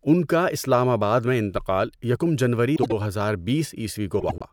ان کا اسلام آباد میں انتقال یکم جنوری دو ہزار بیس عیسوی کو ہوا۔